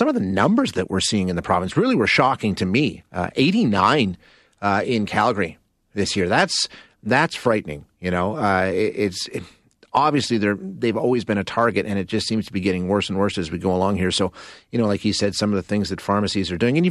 some of the numbers that we're seeing in the province really were shocking to me. Uh, 89 uh, in Calgary this year. That's that's frightening. You know, uh, it, it's. It, obviously they're they've always been a target and it just seems to be getting worse and worse as we go along here so you know like he said some of the things that pharmacies are doing and you've